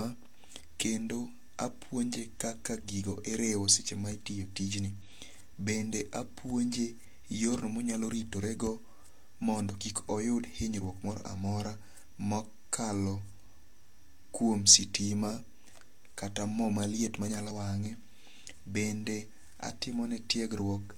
Kendo apuonje kaka gigo iriwo seche ma itiyo tijni. Bende apuonje yorno ma onyalo ritorego mondo kik oyud hinyruok moro amora mokalo kuom sitima kata mo maliet manyalo wange. Bende atimone tiegruok